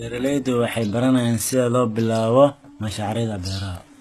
Beeraleydu waxay baranayaan sida loo bilaabo mashaariicda beeraha.